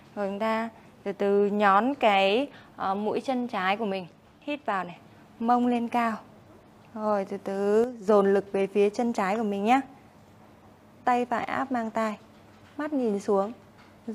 Rồi chúng ta từ từ nhón cái uh, mũi chân trái của mình, hít vào này, mông lên cao. Rồi từ từ dồn lực về phía chân trái của mình nhé. Tay phải áp mang tay mắt nhìn xuống